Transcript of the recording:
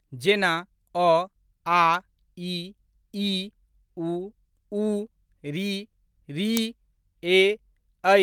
जेना, अ, आ, इ, ई, उ, ऊ, ऋ, ॠ, ए, ऐ,